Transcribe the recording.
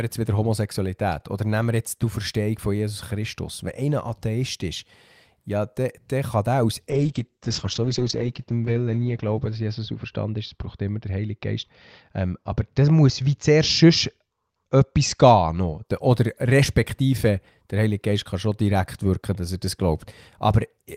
wir jetzt wieder Homosexualität oder nehmen wir jetzt die Verstehung von Jesus Christus. Wenn einer Atheist ist, ja, der, der kann auch aus eigenem, das kannst du sowieso aus eigenem Willen nie glauben, dass Jesus auferstanden ist, es braucht immer der Heilige Geist. Ähm, aber das muss wie zuerst sonst etwas gehen noch. Oder respektive, der Heilige Geist kann schon direkt wirken, dass er das glaubt. Aber